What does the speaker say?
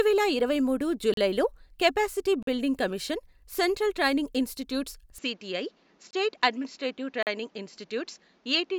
రెండువేల ఇరవైమూడు జూలైలో capacity building commission, central training institutes CTI, state administrative training institutes ఎటిటఐ